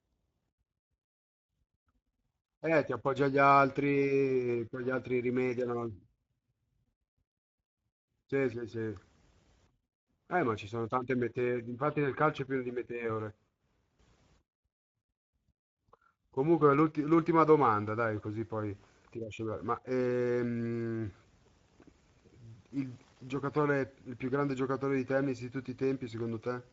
eh, ti appoggi agli altri, poi gli altri rimediano. Sì, sì, sì. Eh, ma ci sono tante meteore. Infatti nel calcio è pieno di meteore. Comunque, l'ulti- l'ultima domanda, dai, così poi ti lascio andare. Ma ehm, il giocatore, il più grande giocatore di tennis di tutti i tempi, secondo te?